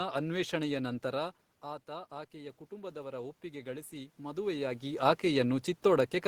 ಅನ್ವೇಷಣೆಯ ನಂತರ, ಆತ ಆಕೆಯ ಕುಟುಂಬದವರ ಒಪ್ಪಿಗೆ ಗಳಿಸಿ ಮದುವೆಯಾಗಿ ಆಕೆಯನ್ನು ಚಿತ್ತೋಡಕ್ಕೆ